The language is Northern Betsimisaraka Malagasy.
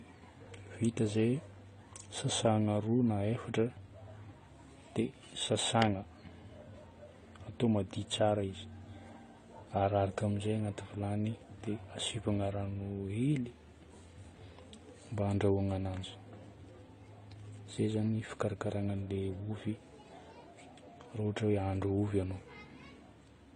Vita zay, sasahagna roa na efatra dia sasagna. Atao madio tsara izy. Araraka amin'izay ao agnaty vilagny dia asivagna rano hely mba handrahoagna ananjy. Zay zagny fikarakarana an'ilay ovy raha ôhatra hoe hahandro ovy anao.